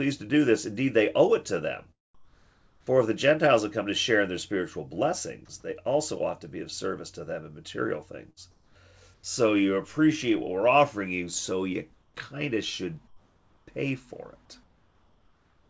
pleased to do this. Indeed, they owe it to them. For if the Gentiles have come to share in their spiritual blessings, they also ought to be of service to them in material things. So you appreciate what we're offering you, so you kind of should pay for it.